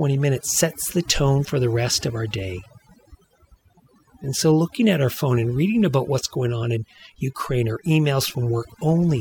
20 minutes sets the tone for the rest of our day. And so, looking at our phone and reading about what's going on in Ukraine or emails from work only